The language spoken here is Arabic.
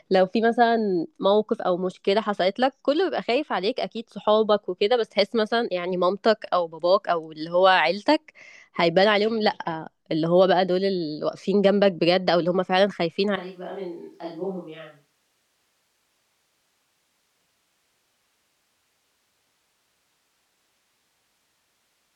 لو في مثلا موقف او مشكله حصلت لك كله بيبقى خايف عليك اكيد صحابك وكده بس تحس مثلا يعني مامتك او باباك او اللي هو عيلتك هيبان عليهم لا اللي هو بقى دول اللي واقفين جنبك بجد او اللي هم فعلا خايفين عليك بقى من قلبهم يعني